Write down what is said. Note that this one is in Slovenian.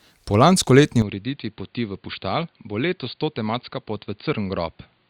Po lanskoletni ureditvi poti v Puštal bo letos to tematska pot v Crngrob.